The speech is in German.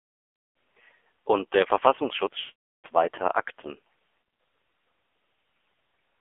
Und der Verfassungsschutz weiter Akten.